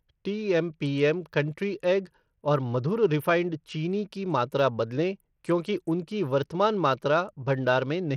T M P M country egg और मधुर refined चीनी की मात्रा बदलें क्योंकि उनकी वर्तमान मात्रा भंडार में